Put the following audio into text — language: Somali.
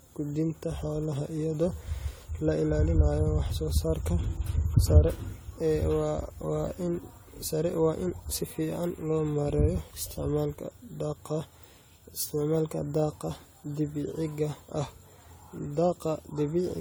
quudinta xoolaha iyadoo la ilaalinayo wax-soo-saarka sare waa in si fiican loo maareeyo isticmaalka daaqa dabiiciga ah. Daaqa dabiiciga